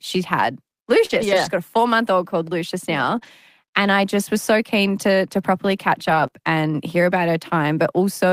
she'd had Lucius. Yeah. So she's got a four month old called Lucius now. And I just was so keen to to properly catch up and hear about her time, but also